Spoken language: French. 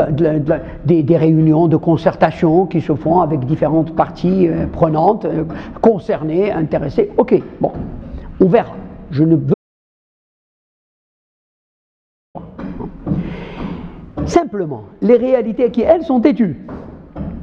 des, réunions de concertation qui se font avec différentes parties euh, prenantes, euh, concernées, intéressées. Ok, bon, on verra. Je ne veux soit. Simplement, les réalités qui, elles, sont têtues.